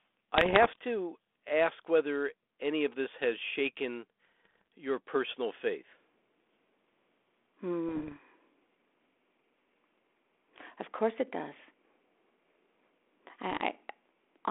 I have to ask whether any of this has shaken your personal faith. Hmm. Of course it does. I, I,